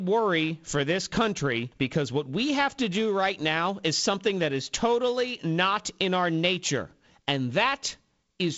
worry for this country because what we have to do right now is something that is totally not in our nature, and that is